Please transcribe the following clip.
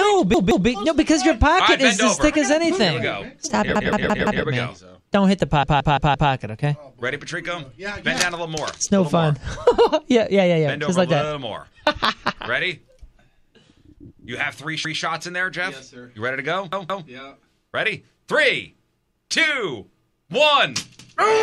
No, be, no, because your pocket right, is as thick as anything. Stop it, man. Don't hit the pocket, okay? Ready, Patrico? Yeah, Bend down a little more. It's no fun. yeah, yeah, yeah, yeah. Bend over Just like a that. little more. Ready? You have three shots in there, Jeff? Yes, sir. You ready to go? Yeah. Ready? Three, two, one. Oh,